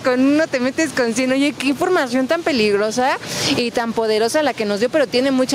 con uno, te metes con cien. Oye, qué información tan peligrosa y tan poderosa la que nos dio, pero tiene mucha